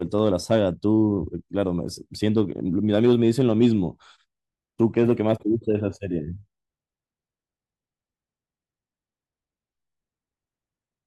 la saga. Tú, claro, me- siento que mis amigos me dicen lo mismo. ¿Tú qué es lo que más te gusta de esa serie?